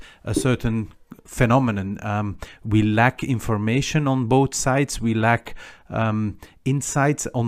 a certain phenomenon. Um, we lack information on both sides, we lack um, insights on